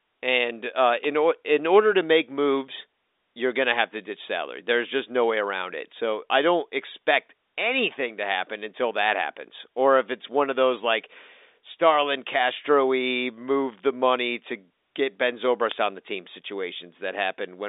and uh, in or- in order to make moves, you're going to have to ditch salary. There's just no way around it. So I don't expect anything to happen until that happens. Or if it's one of those like Starlin Castro Castroy moved the money to get Ben Zobrist on the team situations that happened when